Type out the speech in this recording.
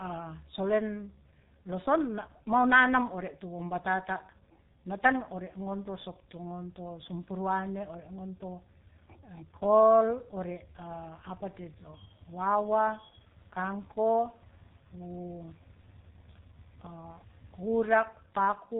solen loson na monanam ore tu batata na'tan ore ngonto sop tu ngonto sumpruane ore ngonto kol, ore apa te to wawa, kangko, wu wurak, paku.